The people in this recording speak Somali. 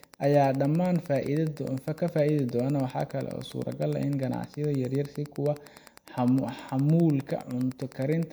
ayaa dhammaan ka faa’iidi doona. Waxa kale oo suuragal ah in ganacsiyo yaryar sida kuwa xamuulka, cunto karinta,